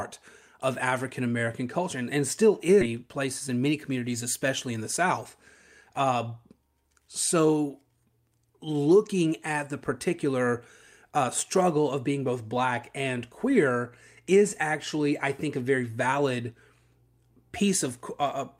of African American culture and, and, still is many places, in many communities, especially in the South. Uh, so, looking at the particular uh, struggle of being both black and queer is actually, I think, a very valid piece of a uh, uh,